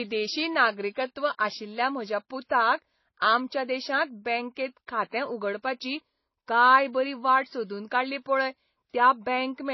विदेशी नागरिकत्व आशिल्ल्या म्हज्या पुताक आमच्या देशांत बँकेंत खातें उगडपाची काय बरी वाट सोदून काडली पळय त्या बँक